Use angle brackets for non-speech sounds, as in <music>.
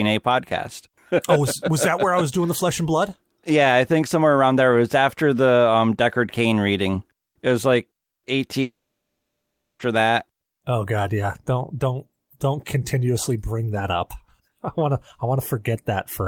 GNA podcast. <laughs> oh, was, was that where I was doing the flesh and blood? Yeah, I think somewhere around there. It was after the um, Deckard Cain reading. It was like 18, after that. Oh God, yeah. Don't don't don't continuously bring that up. <laughs> I wanna I wanna forget that